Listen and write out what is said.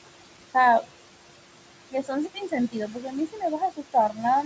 O sea, Que son sin sentido, porque a mí si me vas a asustar, nada